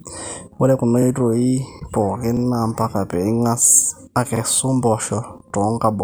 ore kuna oitaoi pooki naa mpaka pee ing'as akesu mpoosho toonkabobok